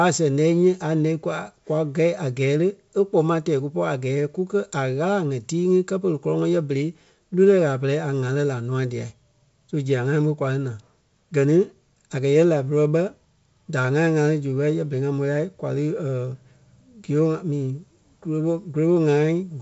a sɛŋ lɛ́ɛ nyii a ǹɛ́ kwa kwa gɛi a gɛɛ lé e kpoma tɛɛ kúpɔ a gɛɛ kukɛ a Ɣâla ŋa tii ŋí kɛ́ pere kɔ́lɔŋɔɔ yɛ berei Lùtɛ ŋâla pɛrɛ a ŋaa lɛ́ la ǹûai dia. So zia ŋai ɓe kwa lí naa. Gɛ ni a kɛ̀ yɛ Liberia bɛ daai ŋai ŋá lí zu bɛ yɛ berei ŋa môi la kwa lí Gio a mi Grebo- Grebo ŋai